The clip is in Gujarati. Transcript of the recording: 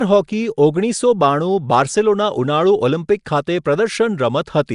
હોકી ઓગણીસસો બાણું બાર્સેલોના ઉનાળુ ઓલિમ્પિક ખાતે પ્રદર્શન રમત હતી.